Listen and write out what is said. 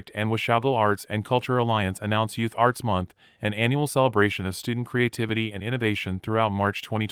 and Washougal Arts and Culture Alliance announce Youth Arts Month, an annual celebration of student creativity and innovation throughout March